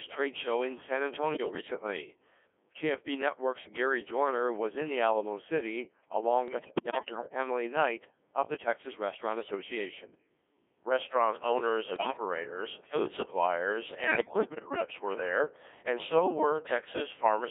trade show in San Antonio recently. TFB Network's Gary Joyner was in the Alamo City along with Dr. Emily Knight of the Texas Restaurant Association restaurant owners and operators, food suppliers, and equipment reps were there, and so were Texas farmers